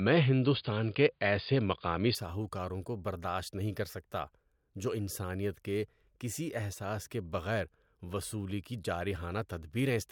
میں ہندوستان کے ایسے مقامی ساہوکاروں کو برداشت نہیں کر سکتا جو انسانیت کے کسی احساس کے بغیر وصولی کی جارحانہ تدبیریں